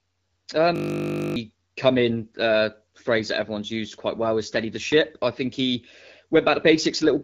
Um, he come in, uh, phrase that everyone's used quite well, is steady the ship. I think he went back to basics a little